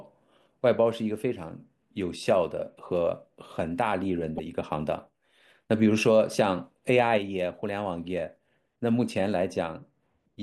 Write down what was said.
外包是一个非常有效的和很大利润的一个行当。那比如说像 AI 业、互联网业，那目前来讲，